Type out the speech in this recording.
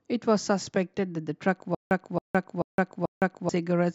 it was suspected that the truck was cigarettes